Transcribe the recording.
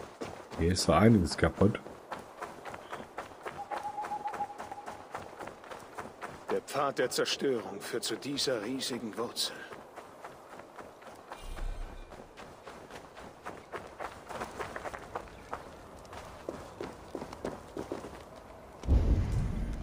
Hier ist so einiges kaputt. Der Pfad der Zerstörung führt zu dieser riesigen Wurzel.